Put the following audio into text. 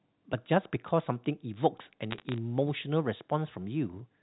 but just because something evokes an emotional response from you